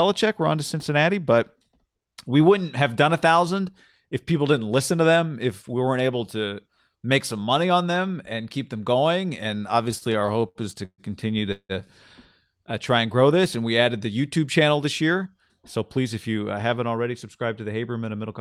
Belichick, we're on to Cincinnati, but we wouldn't have done a thousand if people didn't listen to them, if we weren't able to make some money on them and keep them going. And obviously, our hope is to continue to uh, try and grow this. And we added the YouTube channel this year. So please, if you uh, haven't already, subscribed to the Haberman and Middlekauff